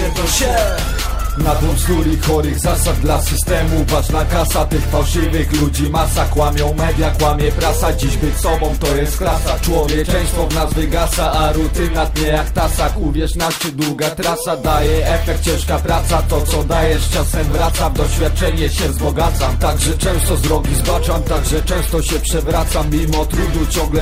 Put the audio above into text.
pierdol się na dół chorych zasad dla systemu Ważna kasa tych fałszywych ludzi Masa kłamią media, kłamie prasa Dziś być sobą to jest klasa Człowieczeństwo w nas wygasa A rutyna tnie jak tasak Uwierz nas czy długa trasa Daje efekt ciężka praca To co dajesz czasem wraca W doświadczenie się wzbogacam Także często z drogi zbaczam Także często się przewracam Mimo trudu ciągle